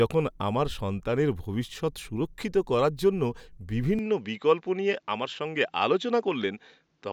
যখন আমার সন্তানের ভবিষ্যৎ সুরক্ষিত করার জন্য বিভিন্ন বিকল্প নিয়ে আমার সঙ্গে আলোচনা করলেন,